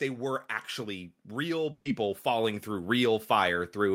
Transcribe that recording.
they were actually real people falling through real fire through